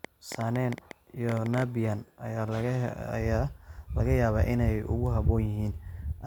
Saanen, iyo Nubian ayaa laga yaabaa inay kugu habboon yihiin.